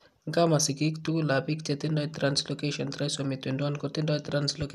Nkaa, ma sigiik tugulap biik che tindo translocation trisomy 21 kotindo translocation.